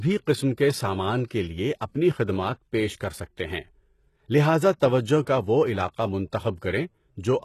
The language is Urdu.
بھی قسم کے سامان کے لیے اپنی خدمات پیش کر سکتے ہیں، لہٰذا توجہ کا وہ علاقہ منتخب کریں جو